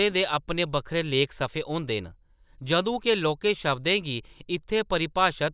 दे अपने बक्खरे लेख सफे होंदे न, जदूं के लौह्‌‌‌के शब्दें गी इत्थै परिभाशत